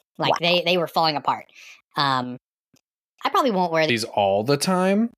Like wow. they they were falling apart. Um, I probably won't wear these all the time,